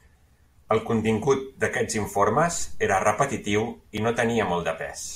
El contingut d'aquests informes era repetitiu i no tenia molt de pes.